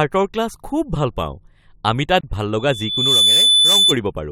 আৰ্টৰ ক্লাছ খুব ভাল পাওঁ। আমি তাত ভাল লগা যিকোনো ৰঙেৰে ৰং কৰিব পাৰোঁ।